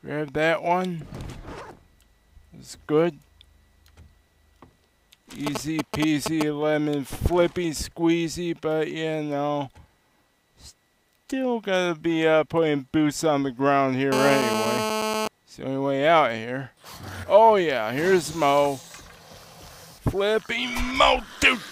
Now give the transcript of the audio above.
Grab that one. It's good. Easy peasy lemon flippy squeezy, but you know, still gonna be uh, putting boots on the ground here anyway. It's the only way out here. Oh yeah, here's Mo. Flippy mo do